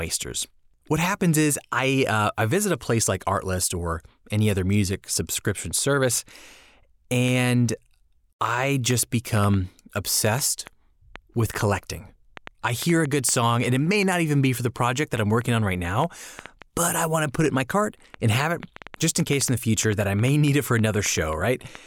wasters. What happens is I uh, I visit a place like Artlist or any other music subscription service, and I just become obsessed with collecting. I hear a good song, and it may not even be for the project that I'm working on right now, but I want to put it in my cart and have it just in case in the future that I may need it for another show, right?